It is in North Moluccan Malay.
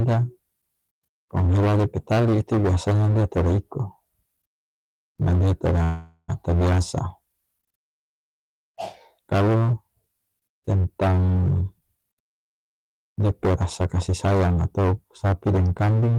kong hela dia pe tali itu biasanya dia tara iko nah dia tara tabiasa kalu tentang dia pe rasa kasih sayang atau sapi deng kambing